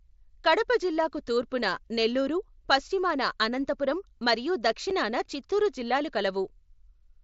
కడప జిల్లాకు తూర్పున నెల్లూరు పశ్చిమాన అనంతపురం మరియు దక్షిణాన చిత్తూరు జిల్లాలు కలవు.